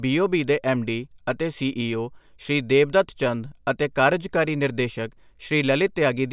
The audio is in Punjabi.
ਬੀਓਬੀ ਦੇ ਐੱਮਡੀ ਅਤੇ ਸੀਈਓ, ਸ਼੍ਰੀ ਦੇਬਦੱਤ ਚੰਦ ਅਤੇ ਕਾਰਜਕਾਰੀ ਨਿਰਦੇਸ਼ਕ ਸ਼੍ਰੀ ਲਲਿਤ ਤਿਆਗੀ ਦੀ